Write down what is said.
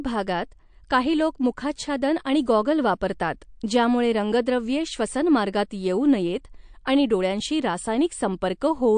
भागात, काही लोक मुखाच्छादन आणि गॉगल वापरतात ज्यामुळे रंगद्रव्ये श्वसनमार्गात येऊ नयेत आणि डोळ्यांशी रासायनिक संपर्क होऊ